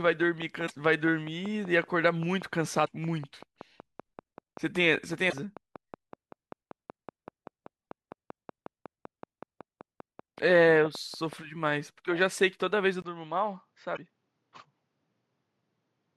vai dormir, cans... vai dormir e acordar muito cansado tipo, muito. Você tem, você tem certeza? É, eu sofro demais. Porque eu já sei que toda vez eu durmo mal, sabe?